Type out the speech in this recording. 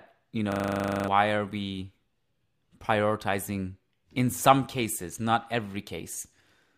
you know why are we prioritizing in some cases, not every case,